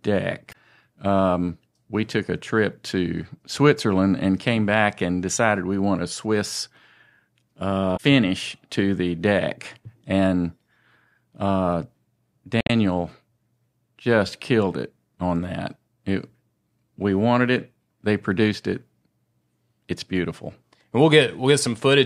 deck. Um, we took a trip to Switzerland and came back and decided we want a Swiss uh, finish to the deck. And uh, Daniel just killed it on that. It, we wanted it. They produced it. It's beautiful. And we'll get we'll get some footage